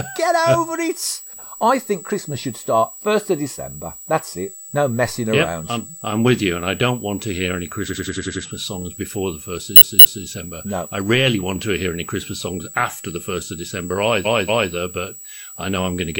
get over it. I think Christmas should start 1st of December. That's it. No messing around. Yep, I'm, I'm with you, and I don't want to hear any Christmas songs before the 1st of December. No. I rarely want to hear any Christmas songs after the 1st of December either, but I know I'm going to